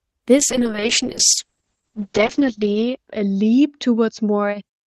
This innovation is definitely a leap towards more